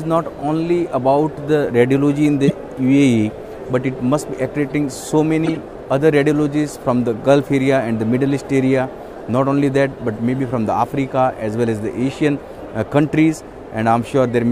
not only about the radiology in the UAE, but it must be attracting so many other radiologists from the Gulf area and the Middle East area. Not only that, but maybe from the Africa as well as the Asian uh, countries. And I'm sure there may